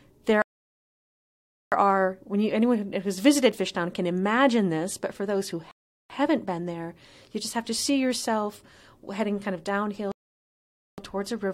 there are when you anyone who's visited Fishtown can imagine this, but for those who haven't been there, you just have to see yourself heading kind of downhill towards a